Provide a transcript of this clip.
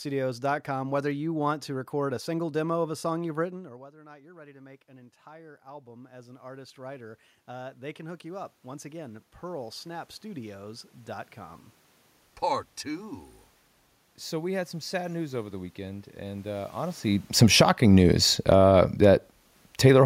pearlsnapstudios.com whether you want to record a single demo of a song you've written or whether or not you're ready to make an entire album as an artist writer. Uh, they can hook you up. Once again, pearlsnapstudios.com. Part two. So we had some sad news over the weekend, and uh, honestly, some shocking news uh, that Taylor